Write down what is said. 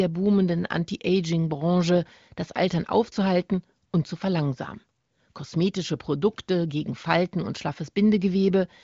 der boomenden Anti-Aging-Branche, das Altern aufzuhalten und zu verlangsamen. Kosmetische Produkte gegen Falten und schlaffes Bindegewebe,